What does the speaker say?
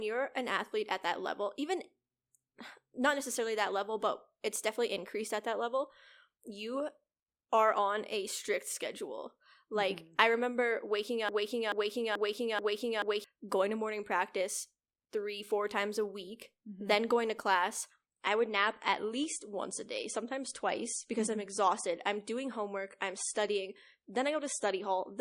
you're an athlete at that level, even not necessarily that level, but it's definitely increased at that level, you are on a strict schedule. Like, mm-hmm. I remember waking up going to morning practice, three, four times a week, mm-hmm. then going to class. I would nap at least once a day, sometimes twice, because I'm mm-hmm. exhausted. I'm doing homework, I'm studying, then I go to study hall,